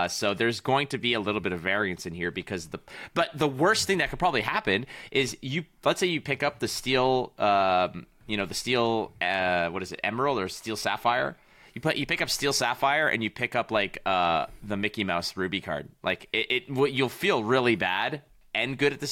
so there's going to be a little bit of variance in here because the but the worst thing that could probably happen is you let's say you pick up the steel um, you know the steel uh, what is it emerald or steel sapphire you put you pick up Steel Sapphire and you pick up like uh the Mickey Mouse Ruby card. Like it, it you'll feel really bad and good at the